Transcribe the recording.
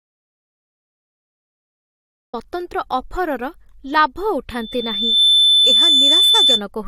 ସ୍ୱତନ୍ତ୍ର ଅଫର୍‌ର ଲାଭ ଉଠାନ୍ତି ନାହିଁ, ଏହା ନିରାଶାଜନକ